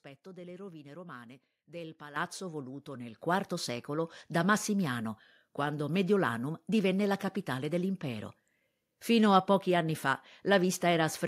cospetto delle rovine romane del palazzo voluto nel IV secolo da Massimiano, quando Mediolanum divenne la capitale dell'impero. Fino a pochi anni fa la vista era